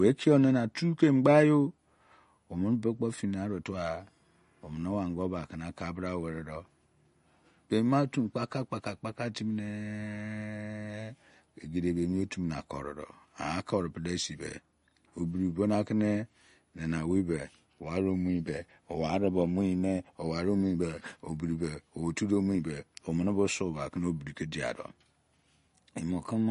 mekiyor nana tukemogbaiyo omenebebe kpo dini orutuaqha omene owango bakene akobra oweriri do be ma otumene kpa ka kpa ka timine eqi debemi otumene akorido akori sienbe obri boma kene nama omei wami omuyine owaromuyina obri be omo tuduo moyibe omebo suba ke obri kedi yado emokeme mo